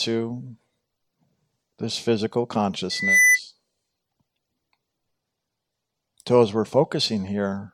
into this physical consciousness. So, as we're focusing here,